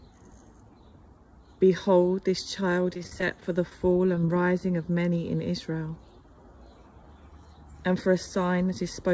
Behold, this child is set for the fall and rising of many in Israel, and for a sign that is